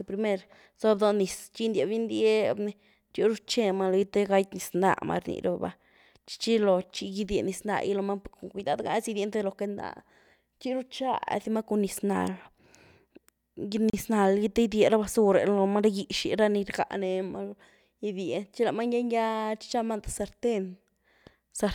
primer zoób dó nyis, indieby indieby ni chiru chemaa logí té chi gaty nyis ndámaa riéniruba, chi chilo chi idyieni nyis ndá gí lomaa, ziega con cuidad'gazi idyien te loque ndán, chiru chiadymaa cun nyis naáld, cun nyis naáld gí ghídyié ra basure lomaa, ra gyízhi ni rgánemaa idyien, chi lamaa ngyía ngyía chi chamaa lanyí tïé